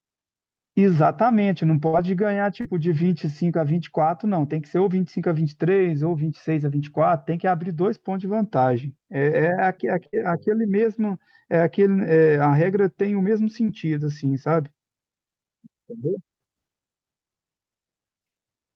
exatamente, não pode ganhar tipo de 25 a 24, não. Tem que ser ou 25 a 23 ou 26 a 24. tem que abrir dois pontos de vantagem. É, é aque- aque- aquele mesmo, é aquele, é, a regra tem o mesmo sentido, assim, sabe? Entendeu?